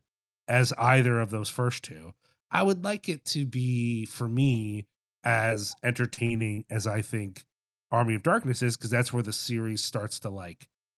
as either of those first two. I would like it to be for me as entertaining as I think Army of Darkness is because that's where the series starts to like